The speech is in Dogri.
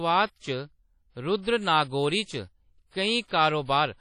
शुरुआत च रुद्र नागोरी च केईं कारोबार